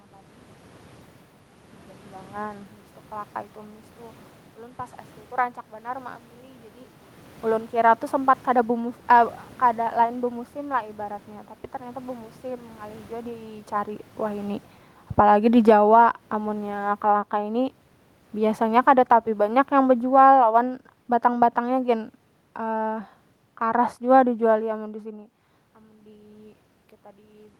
tadi habis tu kalakai tumis tu ulun pas sd tu rancak banar meambili jadi, ulun kira tu sempat kada lain bemusim lah ibaratnya tapi ternyata bemusim ngalih jua dicari wahini, apalagi di jawa amunnya kalakai ni biasanya kada tapi banyak yang bejual lawan batang- batang nya gin karas jua dijuali amun disini, amun di kita di